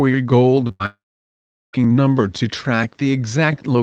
your gold by tracking number to track the exact